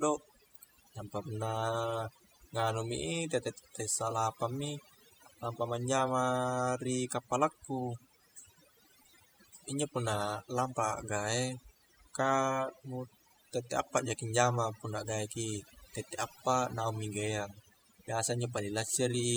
todo nampa punna nganu mi i tette-tette salapang mi aklampa ma anjama ri kappala ku injo punna lampa akgae ka nu tette appa jaki anjama punna akgae ki, tette appa naung mi gae a biasa injo paling lassiri